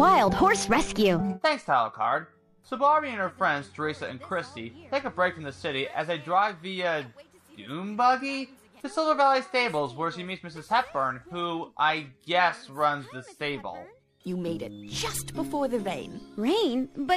Wild Horse Rescue. Thanks, title Card. So Barbie and her friends, Teresa and Christie, take a break from the city as they drive via Dune buggy? To Silver Valley Stables, where she meets Mrs. Hepburn, who, I guess, runs the stable. You made it just before the rain. Rain? But